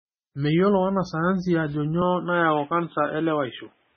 Meyiolo wanasayansi ajo nyoo nayau kansa elewaisho.